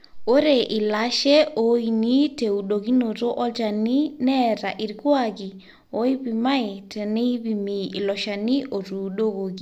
ore ilashe oini teudokinoto olchani neeta irkuaaki oipimai teneipimi ilo shani otuudokoki